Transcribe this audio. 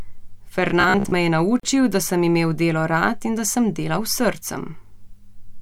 Fernand me je naučil, da sem imel delo rad in da sem delal s srcem.